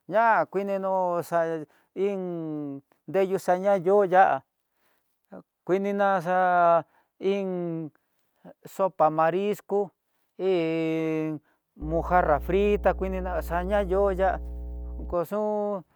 ña kuininó xa iin deyú xanayoyá, kuini naxa iin sopa marisco iin mojarra frita, kuinina xanayo'ó ya'á koxun